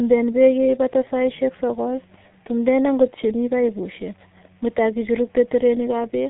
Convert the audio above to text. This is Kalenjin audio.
Tumden beek ye ibata saisiek sogol. tumden agot chemi paipusiek. mwet ak ichurukte terenikab beek.